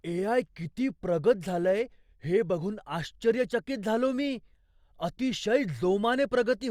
ए. I. किती प्रगत झालंय हे बघून आश्चर्यचकित झालो मी. अतिशय जोमाने प्रगती